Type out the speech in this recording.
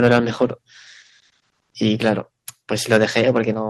no era el mejor. Y claro, pues lo dejé porque no,